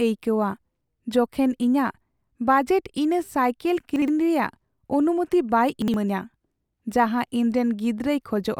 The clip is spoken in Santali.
ᱟᱹᱭᱠᱟᱹᱣᱟ ᱡᱚᱠᱷᱮᱱ ᱤᱧᱟᱹᱜ ᱵᱟᱡᱮᱴ ᱤᱧᱚᱱᱟ ᱥᱟᱭᱠᱤᱞ ᱠᱤᱨᱤᱧ ᱨᱮᱭᱟᱜ ᱚᱱᱩᱢᱚᱛᱤ ᱵᱟᱭ ᱤᱢᱟᱹᱧᱟᱹ ᱡᱟᱦᱟᱸ ᱤᱧᱨᱮᱱ ᱜᱤᱫᱨᱟᱹᱭ ᱠᱷᱚᱡᱚᱜᱼᱟ